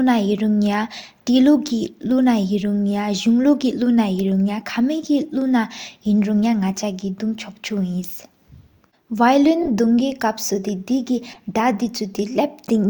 ཏེ་ལུ་གི་ལུ་ན་ཧེ་རུང་ཡ་ཟུང་ལུ་གི་ལོཧ་ན་ཧེ་རུ། ཁྲ་མི་གི་ལུ་ན་ཧེ་རུང་ན་ན་ཆ་གི། དུན་ཆིག་ཆུག་ཨིནས། བིའོ་ལིན་དུན་བེ་དེ་གི་དགའ་དེ་ཆུ་དི།